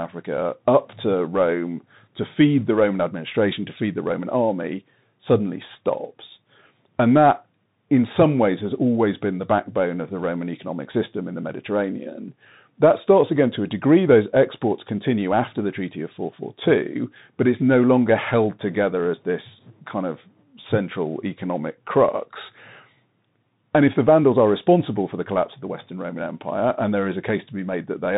Africa up to Rome to feed the Roman administration, to feed the Roman army, suddenly stops. And that, in some ways, has always been the backbone of the Roman economic system in the Mediterranean. That starts again to a degree. Those exports continue after the Treaty of 442, but it's no longer held together as this kind of central economic crux. And if the Vandals are responsible for the collapse of the Western Roman Empire, and there is a case to be made that they